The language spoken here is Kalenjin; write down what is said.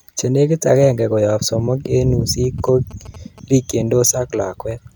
chenegit agengei koyob somok en uusik ko rikyindos ak lakwet